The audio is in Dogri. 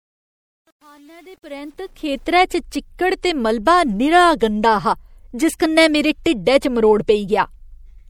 तफानै दे परैंत्त खेतरै च चिक्कड़ ते मलबा निरा गंदा हा, जिस कन्नै मेरे ढिड्डै च मरोड़ पेई गेआ।